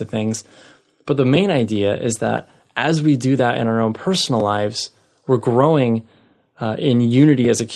of things. But the main idea is that as we do that in our own personal lives, we're growing uh, in unity as a